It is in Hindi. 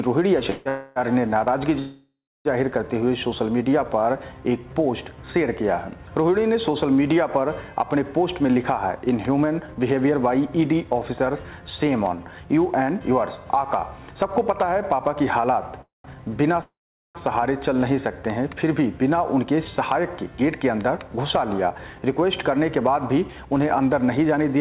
रोहिणी आचार्य ने नाराजगी जाहिर करते हुए सोशल मीडिया पर एक पोस्ट शेयर किया है रोहिणी ने सोशल मीडिया पर अपने पोस्ट में लिखा है inhuman behaviour by ED officer shame on you and yours आका सबको पता है पापा की हालात बिना सहारे चल नहीं सकते हैं फिर भी बिना उनके सहायक के गेट के अंदर घुसा लिया रिक्वेस्ट करने के बाद भी उन्हें अंदर नहीं जाने